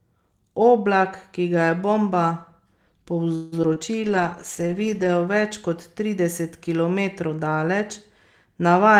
Oblak, ki ga je bomba povzročila, se je videl več kot trideset kilometrov daleč, navaja